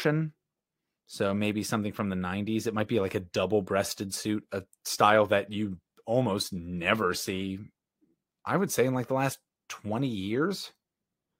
so maybe something from the 90s. It might be like a double breasted suit, a style that you almost never see, I would say, in like the last 20 years.